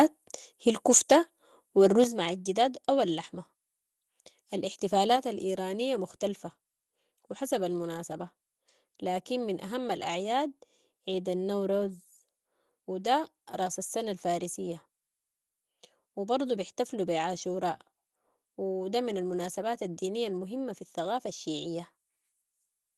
هي الكوفتة و الرز مع الجداد او اللحمة. الاحتفالات الإيرانية مختلفة و حسب المناسبة، لكن من اهم ال اعياد عيد النوروز و ده ر اس السنة الفارسية و برضو بحتفلوا بي عاشوراء و ده من المناسبات الدينية المهمة في الثقافة الشيعية.